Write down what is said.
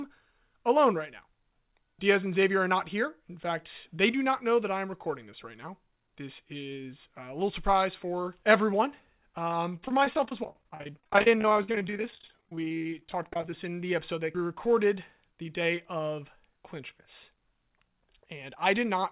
alone right now. Diaz and Xavier are not here. In fact, they do not know that I am recording this right now. This is a little surprise for everyone um, for myself as well. I, I didn't know I was going to do this. We talked about this in the episode that we recorded the day of Clinchmas. And I did not